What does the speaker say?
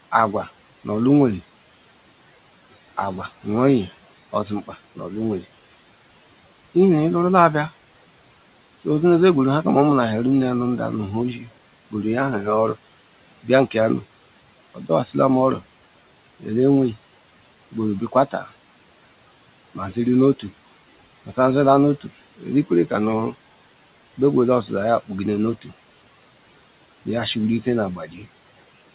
agwea olunwara agwa nwori ozi nkpa nu olanwere ehi nu ilurabia ozi gweru hakiam omurahoru nma nu nda gwera yahaya oro bia kamu ordorhase lam oro eleweyi kweruyi bekaeta manuzir nste nzile nu otu eze ikwene kanu bea gwenu le ozia ya bugidenu otu nu ya shirle nu ogbaji